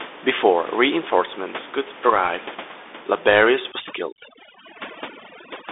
Before re-inforcements could arrive, Laberius was killed.